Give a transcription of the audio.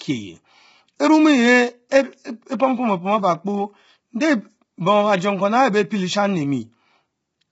akich. Ermmyych epom pom bepom eba kpo agenkwen are ben piele- Shani lenii,